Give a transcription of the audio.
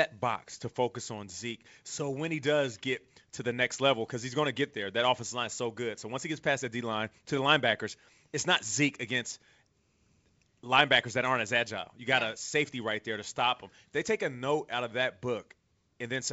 that box to focus on Zeke. So when he does get to the next level, because he's going to get there, that offensive line is so good. So once he gets past that D line to the linebackers, it's not Zeke against linebackers that aren't as agile. You got a safety right there to stop them. They take a note out of that book and then